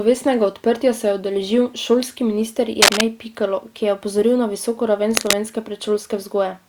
Slovesnega odprtja se je udeležil šolski minister Jernej Pikalo, ki je opozoril na visoko raven slovenske predšolske vzgoje.